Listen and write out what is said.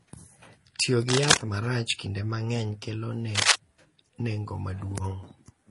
Tiyo gi yath marach kinde mang’eny kelo nengo maduong’,